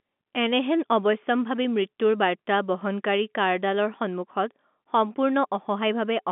এনেহেন অৱশ্যাম্ভাৱী মৃত্যুৰ বাৰ্তা বহনকাৰী কাঁড়ডালৰ সন্মুখত সম্পূৰ্ণ অসহায়ভাৱে